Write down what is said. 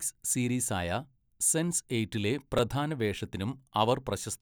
സീരീസായ Sense എയ്റ്റിലെ പ്രധാന വേഷത്തിനും അവർ പ്രശസ്തയാണ്.